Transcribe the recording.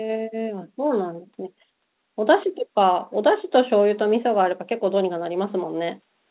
え、あ、そうなんですね。お出汁とか、お出汁と醤油と味噌があれば結構どうにかなりますもんね。